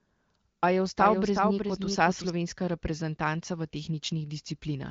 A je ostal brez nje kot vsa slovenska reprezentanca v tehničnih disciplinah.